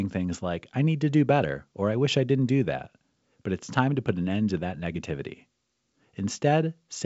things like, I need to do better, or I wish I didn't do that. But it's time to put an end to that negativity. Instead, say